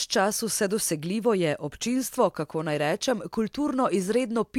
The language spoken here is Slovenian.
čas vse dosegljivo, je občinstvo, kako naj rečem, kulturno izredno